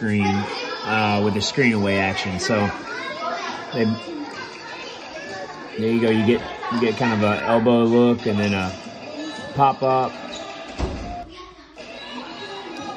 screen uh, with a screen away action. So they, there you go. You get you get kind of an elbow look and then a pop up